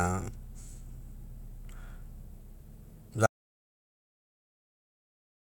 lau